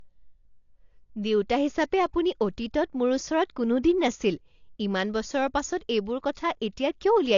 দেউতা হিচাপে আপুনি অতীতত মোৰ ওচৰত কোনোদিন নাছিল। ইমান বছৰৰ পাছত এইবোৰ কথা এতিয়া কিয়